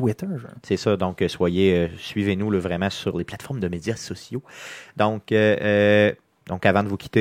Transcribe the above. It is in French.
Twitter. C'est ça, donc euh, soyez, suivez-nous vraiment sur les plateformes de médias sociaux. Donc, donc, avant de vous quitter,